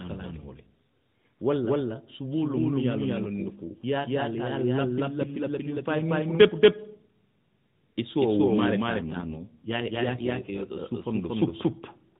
talaa noo le. walla suboo loŋ muŋ ye a loŋ ne ko i ye a taa le, i ye a lappiŋ, lappiŋ fo a ye nunku lepu, i se a wo maa le taa noo, i ye a, i ye a ke, o, suu forimu do suppu.